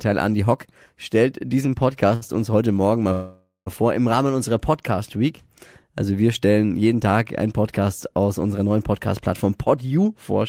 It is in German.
Teil, Andy Hock, stellt diesen Podcast uns heute Morgen mal vor im Rahmen unserer Podcast Week. Also wir stellen jeden Tag einen Podcast aus unserer neuen Podcast-Plattform PodU vor